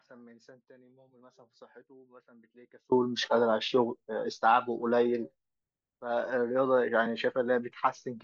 كسول مش قادر على الشغل آه، استيعابه قليل فالرياضة يعني شايفة إنها بتحسن